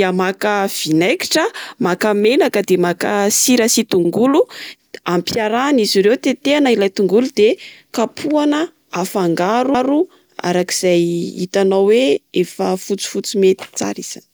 maka vinaigitra, de menaka, de maka sira sy tongolo. Ampiarahana izy ireo, tetehina ilay tongolo de kapohana, afangaro araka izay itanao hoe efa fotsifotsy mety tsara izay.